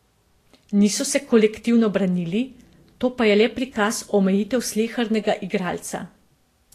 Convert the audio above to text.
Niso se kolektivno branili, to pa je le prikaz omejitev slehernega igralca.